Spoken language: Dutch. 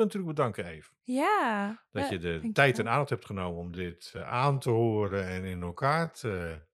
natuurlijk bedanken Eve. Ja. Dat je de tijd en aandacht hebt genomen om dit aan te horen en in elkaar te